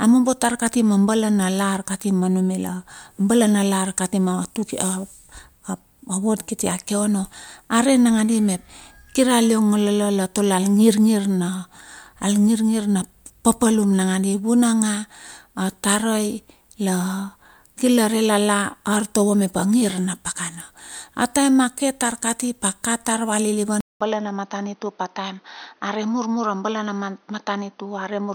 A mombo tar kati ma balana lar kati ma wod kiti ake ono arei nangadi mep kira liong lala la tole al ngirngir al ngirngir na papalum nangadi vunang'a? Tarai kir la re lelai artovo mep a ngir na pakana. A taem a ke tar kati ap a ka tar vua lilivan ma bale na matanitu ap a taem are murmur a bale. matanitu arei